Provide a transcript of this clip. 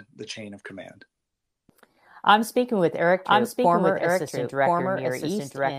the chain of command. I'm speaking with Eric Traupe, former assistant director